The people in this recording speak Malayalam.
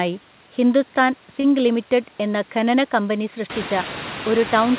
ഹിന്ദുസ്ഥാൻ സിങ്ക് ലിമിറ്റഡ് എന്ന ഖനന കമ്പനി സൃഷ്ടിച്ച ഒരു